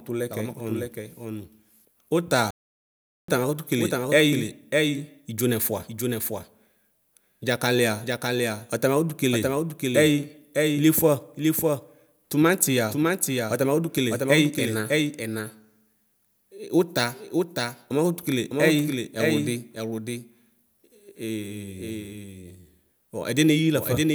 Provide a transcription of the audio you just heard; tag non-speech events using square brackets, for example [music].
lakʋ ɔmakʋtʋ lɛkɛ ɔnʋ ʋtaa uta ɔmukʋtʋ kele ɛyi idzo nɛfʋa dzakalia ɔta makʋtʋ kele ɛyi diefʋa tʋmantia ɔtamakʋtʋ kele ɛyi ɛma ʋta ɔmakʋtʋ kele ɛyi ɛwlʋdi [hesitation] ɛdiɛ neyi lafa.